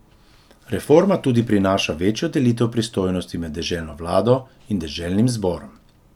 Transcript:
Reforma tudi prinaša večjo delitev pristojnosti med deželno vlado in deželnim zborom.